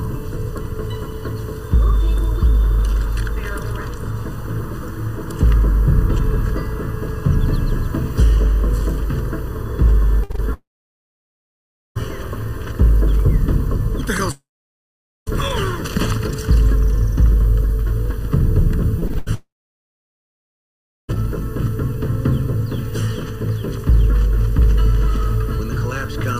here?